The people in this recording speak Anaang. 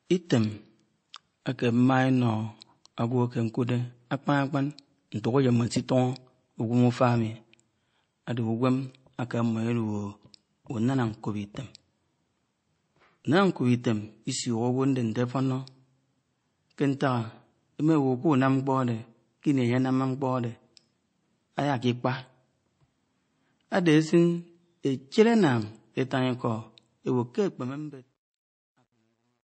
Ítém áké ámmáh ínó ágẃọ áke ákud́e. Ákpānkpān ntūk aj̄en mṃoṇ ṇsitúhó úgwem úfá ámí áde uǵweṃ áke ámm̱ó elúhọ́ unáná nkó̱p Itém. Únáńa̱ ṉḱpo Itém ̱ ísiohọ́ aǵwo ̱ké nté áfọ́ṇ. Ké ñták? emáwó kúnám ṉkpó áde, kini ánye anámá nkpó áde Alákikpá. Áde ásin échéd ánnáng eta̱ñ lkó ew̄ọ ke akpeme mbed ak̄pene ùgwem